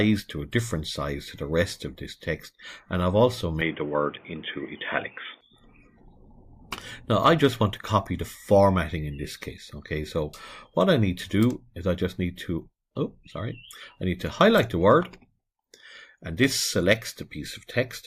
to a different size to the rest of this text, and I've also made the word into italics. Now I just want to copy the formatting in this case, okay? So what I need to do is I just need to, oh, sorry. I need to highlight the word, and this selects the piece of text,